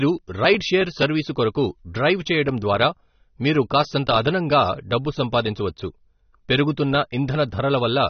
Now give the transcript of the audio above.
ride share service కొరకు drive చేయడం ద్వారా మీరు కాస్తంత అదనంగా డబ్బు సంపాదించవచ్చు, పెరుగుతున్న ఇంధన ధరల వల్ల